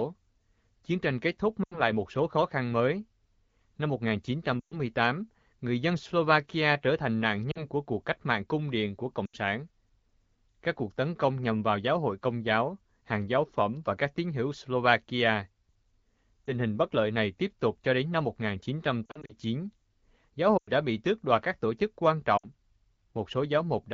Chiến tranh kết thúc lại một số khó khăn mới. Năm 1948, người dân Slovakia trở thành nạn nhân của cuộc cách mạng cung điện của Cộng sản. Các cuộc tấn công nhằm vào giáo hội công giáo, hàng giáo phẩm và các tín hữu Slovakia. Tình hình bất lợi này tiếp tục cho đến năm 1989. Giáo hội đã bị tước đoạt các tổ chức quan trọng một số giáo mục đã